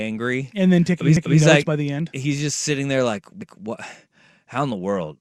angry, and then taking he's notes like, by the end. He's just sitting there like, what? How in the world?